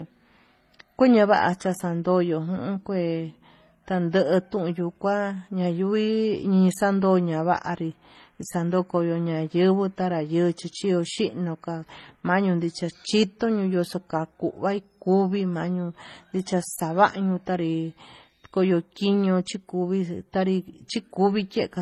kuñava chin xandoyo uum, kue tando tuyuu kua ñayui nixandoña vanri ixan koyo ñayeguo ta'a ñayexu taña chiño ka'a, mañuu nichachitu nuu yuu yuxukuka mai kuvii maí ñuu nixachavañu ka'a nri komo kiño chikuvi tanri chikuvi yee